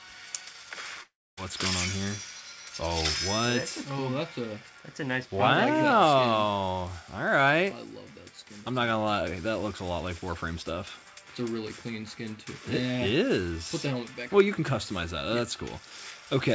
what's going on here? Oh, what? That's oh, cool. Oh, that's a that's a nice. Wow! All right. I love that skin. I'm not gonna lie, that looks a lot like Warframe stuff. It's a really clean skin too. It yeah. is. Put the helmet back. Well, you can customize that. That's cool. Okay,